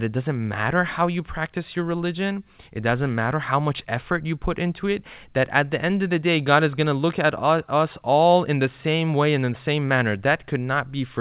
it doesn't matter how you practice your religion, it doesn't matter how much effort you put into it, that at the end of the day, God is going to look at us all in the same way and in the same manner. That could not be